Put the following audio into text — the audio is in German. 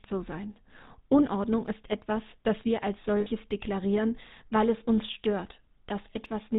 so sein? Unordnung ist etwas, das wir als solches deklarieren, weil es uns stört, dass etwas